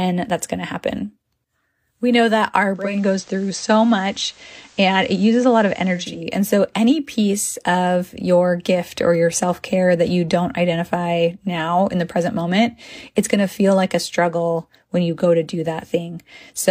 when that's going to happen. We know that our brain goes through so much and it uses a lot of energy. And so, any piece of your gift or your self care that you don't identify now in the present moment, it's going to feel like a struggle when you go to do that thing.